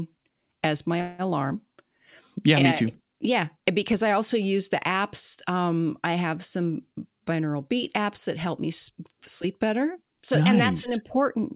as my alarm. Yeah, and, me too. Yeah, because I also use the apps. Um, I have some binaural beat apps that help me sleep better. So, nice. and that's an important